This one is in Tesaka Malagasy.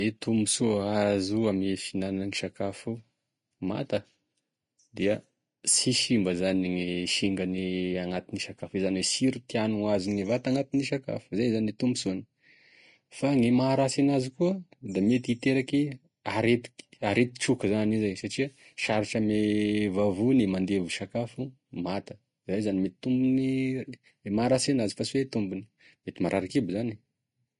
E tombotsoa azo avy ame fihinany sakafo manta dia sy simba zany gne singa azo agnatin'e sakafo, izany hoe e siro tian'e ho azogne vata agnatin'e sakafo, zay zany e tombosoany, fa gne maha rasy enazy koa, da mety hiteraky arety areti-troky zany izay, satria sarotry ame vavony e mandevo sakafo manta, izay zany mety ho tombony- maharasy enazy fa sy hoe tombony, mety maharary kibo zany.